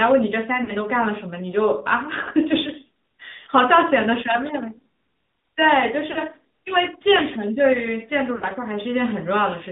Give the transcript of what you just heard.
家问你这三年都干了什么，你就啊，就是好像显得全面了。对，就是因为建成对于建筑来说还是一件很重要的事